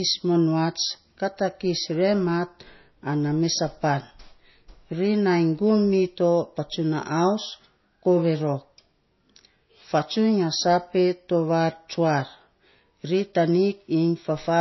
mounats, katakis remat ana mesa pan, ri nai gum mito patsunaaus koverok, fatsuiny a saape tovar tsuar, ri tanik iny